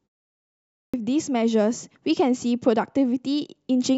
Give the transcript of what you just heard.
with these measures we can see productivity inching